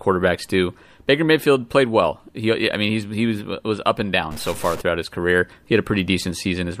quarterbacks do. Baker Mayfield played well. He, I mean, he's, he was was up and down so far throughout his career. He had a pretty decent season his